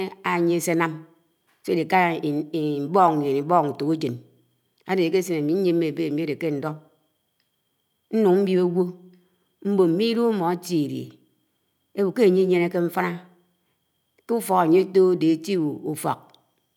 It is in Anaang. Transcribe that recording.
áyie sé ánám sé álikálá Ibo̱k yíen. Ibo̱k ntokējen, áde ákesi̱n ámi nyim̄e ebē ámi áde ke